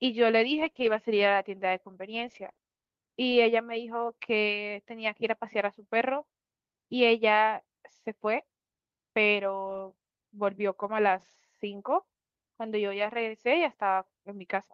y yo le dije que iba a salir a la tienda de conveniencia. y ella me dijo que tenía que ir a pasear a su perro y ella se fue, pero volvió como a las cinco Cuando yo ya regresé, ya estaba en mi casa.